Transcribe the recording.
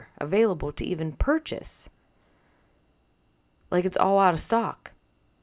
available to even purchase. Like it's all out of stock.